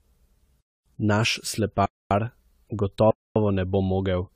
Naš slepar gotovo ne bo mogel